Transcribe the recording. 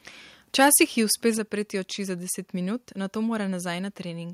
Včasih ji uspe zapreti oči za deset minut, nato mora nazaj na trening.